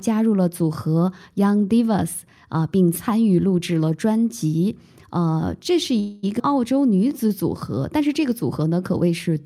加入了组合 Young Divas，啊，并参与录制了专辑。呃，这是一个澳洲女子组合，但是这个组合呢，可谓是